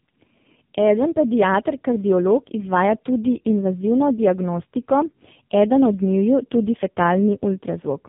Eden pediater kardiolog izvaja tudi invazivno diagnostiko, eden od njiju tudi fetalni ultrazvok.